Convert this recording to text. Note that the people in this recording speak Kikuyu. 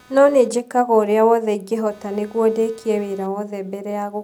No nĩ njĩkaga ũrĩa wothe ingĩhota nĩguo ndĩkie wĩra wothe mbere ya